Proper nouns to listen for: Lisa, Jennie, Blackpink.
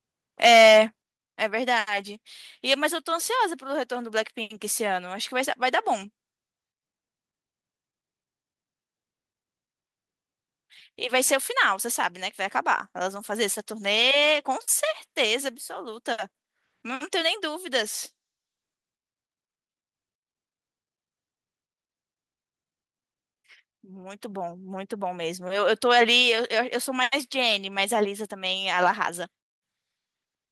É, é verdade. E, mas eu tô ansiosa pelo retorno do Blackpink esse ano. Acho que vai, ser- vai dar bom. E vai ser o final, você sabe, né? Que vai acabar. Elas vão fazer essa turnê com certeza absoluta. Não tenho nem dúvidas. Muito bom, muito bom mesmo. Eu, eu tô ali, eu, eu, eu sou mais Jennie, mas a Lisa também, ela arrasa.